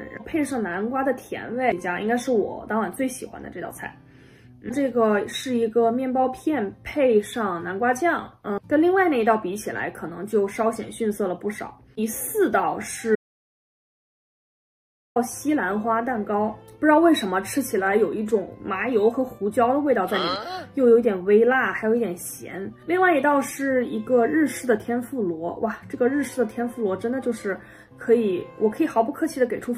配上南瓜的甜味，这家应该是我当晚最喜欢的这道菜。这个是一个面包片配上南瓜酱，嗯，跟另外那一道比起来，可能就稍显逊色了不少。第四道是道西兰花蛋糕，不知道为什么吃起来有一种麻油和胡椒的味道在里面，又有一点微辣，还有一点咸。另外一道是一个日式的天妇罗，哇，这个日式的天妇罗真的就是可以，我可以毫不客气的给出